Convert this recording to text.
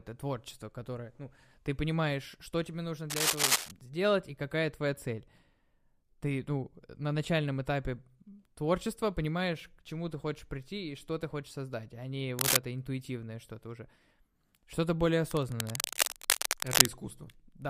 творчество, которое, ну, ты понимаешь, что тебе нужно для этого сделать и какая твоя цель. Ты, ну, на начальном этапе творчество, понимаешь, к чему ты хочешь прийти и что ты хочешь создать, а не вот это интуитивное что-то уже. Что-то более осознанное. Это искусство. Да.